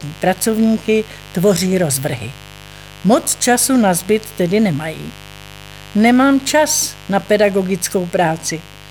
pracovníky, tvoří rozvrhy. Moc času na zbyt tedy nemají. Nemám čas na pedagogickou práci.